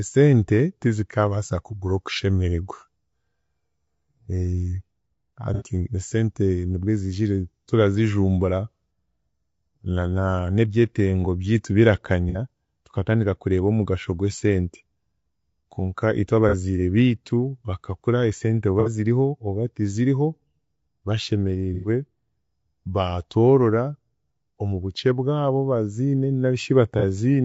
Esente tizikaabaasa kugura okushemererwa. Hati esente nibwe ziijire turazijumbura na na n'ebyetengo byitu birakanya tukatandika kureeba omugasho gw'esente, konka itwe abaziire biitu bakakura esente oba ziriho oba tiziriho bashemeriigwe, baatworora omu bukye bwabo baziine narishi bataziine